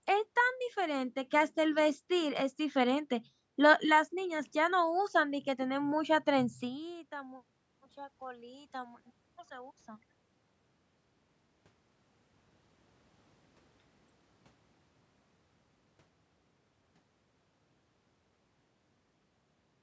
es tan diferente que hasta el vestir es diferente. Lo- las niñas ya no usan ni que tienen mucha trencita, mu- mucha colita, mu- no se usa.